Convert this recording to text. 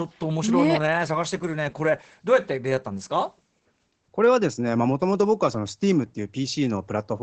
ょっと面白いのね探してくるねこれどうやって出会ったんですかこれはですね、もともと僕はその Steam っていう PC のプラットフ